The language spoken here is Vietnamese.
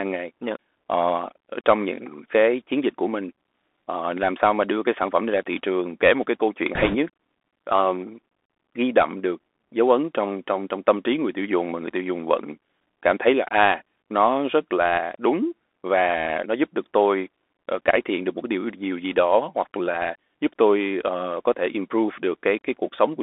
hàng ngày yeah. Dạ. uh, ờ, trong những cái chiến dịch của mình uh, làm sao mà đưa cái sản phẩm này ra thị trường kể một cái câu chuyện hay nhất uh, ghi đậm được dấu ấn trong trong trong tâm trí người tiêu dùng mà người tiêu dùng vẫn cảm thấy là à nó rất là đúng và nó giúp được tôi uh, cải thiện được một cái điều điều gì đó hoặc là giúp tôi uh, có thể improve được cái cái cuộc sống của